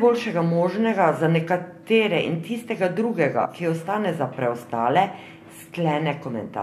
najboljšega možnega za nekatere in tistega drugega, ki ostane za preostale, sklene komentator.